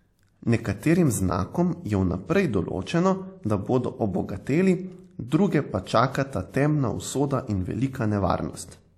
Nekaterim znakom je vnaprej določeno, da bodo obogateli, druge pa čakata temna usoda in velika nevarnost.